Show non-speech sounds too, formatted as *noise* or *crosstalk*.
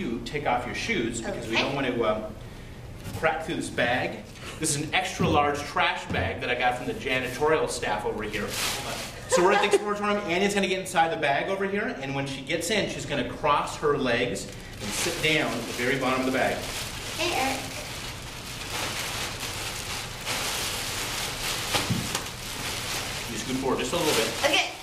you take off your shoes because okay. we don't want to um, crack through this bag. This is an extra large trash bag that I got from the janitorial staff over here. So we're at the *laughs* exploratorium. Annie's going to get inside the bag over here, and when she gets in, she's going to cross her legs and sit down at the very bottom of the bag. Hey, Eric. forward just a little bit. Okay,